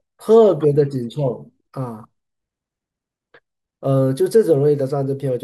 特别的紧凑啊。呃，就这种类的战争片，我觉